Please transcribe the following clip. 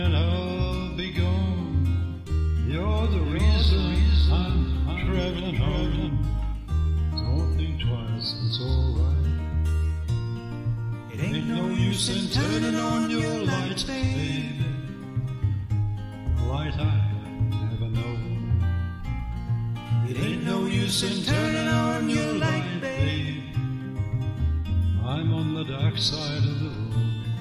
I'll be gone. You're the reason I'm driving home. Don't think twice, it's alright. It ain't, ain't no use in turning on your light, baby. A light I never know. It ain't no use in turning on your light, babe. I'm on the dark side of the